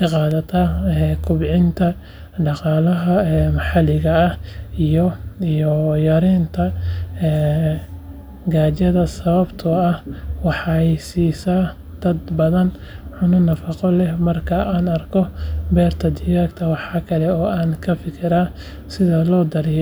sawabto ah waxee sisa hanun nafaqo leh,